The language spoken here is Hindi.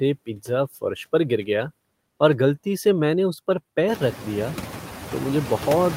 से पिज़्ज़ा फ़र्श पर गिर गया और गलती से मैंने उस पर पैर रख दिया तो मुझे बहुत